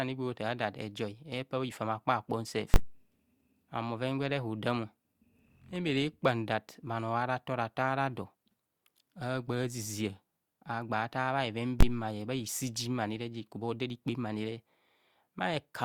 ani gwo thar dat epa hifam akpa kpon sef an bhoven gwere hodam mnure kpan dat bhano aratorator ado agbazizia agbatar bhabheven bem bhaye bhiai jim ji kubho oda rikpem anire bha hekabhe